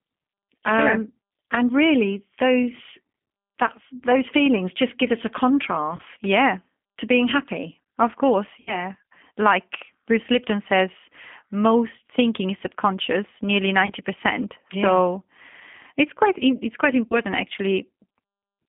Sure. Um, and really, those that those feelings just give us a contrast yeah to being happy of course like bruce lipton says most thinking is subconscious nearly 90% yeah. so it's quite it's quite important actually